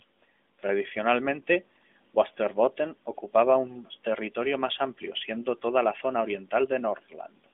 Tradicionalmente Västerbotten ocupaba un territorio más amplio, siendo toda la zona oriental de Norrland.